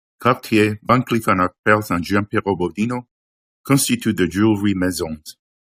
Cartier, Van Cleef and Arpels, and Giampiero Bodino constitute the Jewellery Maisons.